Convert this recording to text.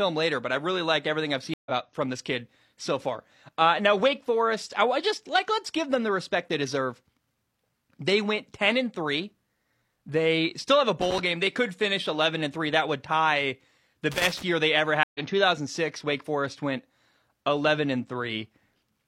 film later, but I really like everything I've seen about from this kid so far. Uh, now Wake Forest, I, I, just like let's give them the respect they deserve. They went ten and three. They still have a bowl game. They could finish eleven and three. That would tie the best year they ever had in 2006. Wake Forest went eleven and three.